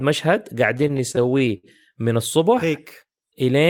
مشهد قاعدين نسويه من الصبح هيك